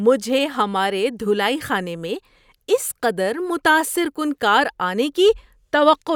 مجھے ہمارے دھلائی خانے میں اس قدر متاثر کن کار آنے کی توقع